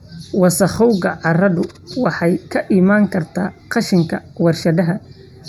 Wasakhowga carradu waxay ka iman kartaa qashinka warshadaha,